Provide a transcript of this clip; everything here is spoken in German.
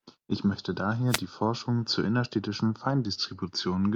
Ich möchte daher die Forschung zur innerstädtischen Feindistribution